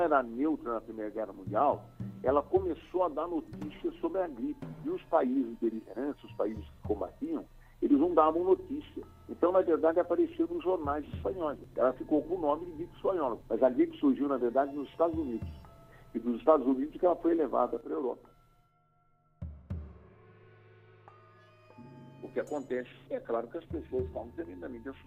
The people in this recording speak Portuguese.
era neutra na Primeira Guerra Mundial, ela começou a dar notícias sobre a gripe. E os países beligerantes, os países que combatiam, eles não davam notícia. Então, na verdade, apareceu nos jornais espanhóis. Ela ficou com o nome de gripe espanhola. Mas a gripe surgiu, na verdade, nos Estados Unidos. E dos Estados Unidos que ela foi levada para a Europa. O que acontece é claro que as pessoas estavam tremendamente